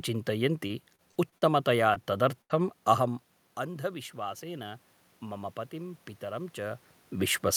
चिन्तयन्ति उत्तमतया तदर्थम् अहम् अंधविश्वासेन मम पतिं पितरं च विश्वसामि